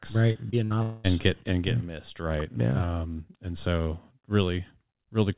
right? Be anonymous and, and get and get yeah. missed, right? Yeah. Um, and so really really